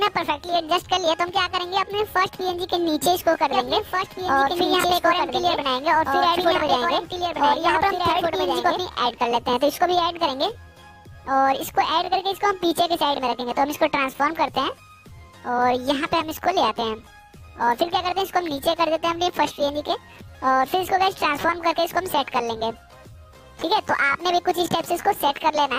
perfectly adjust कर लिया तो हम क्या करेंगे अपने फर्स्ट पी के नीचे इसको कर देंगे और फिर यहाँ पे एक और एम क्लियर बनाएंगे और फिर एड फोटो बजाएंगे और यहाँ पर हम थर्ड पी को अपनी ऐड कर लेते हैं तो इसको भी ऐड करेंगे और इसको ऐड करके इसको हम पीछे के साइड में रखेंगे तो हम इसको ट्रांसफॉर्म करते हैं और यहाँ पे हम इसको ले आते हैं और फिर क्या करते हैं इसको हम नीचे कर देते हैं हम फर्स्ट पी के और फिर इसको गैस ट्रांसफॉर्म करके इसको हम सेट कर लेंगे ठीक है तो आपने भी कुछ इस टाइप से इसको सेट कर लेना